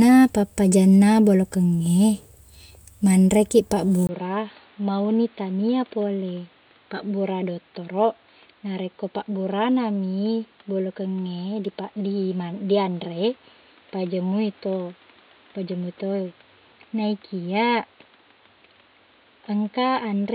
pappajanna bolokengnge, manreki pabbura mauni tania pole pabbura doktoroq, narekko pabburanami bolokoengnge dipaq- diman- dianre, paja mui tu- paja metoi. Naikia engka anre